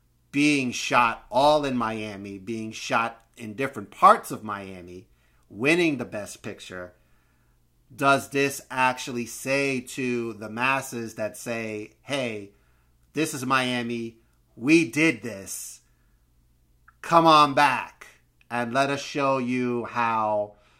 being shot all in Miami, being shot in different parts of Miami, winning the best picture, does this actually say to the masses that say, hey, this is Miami, we did this, come on back and let us show you how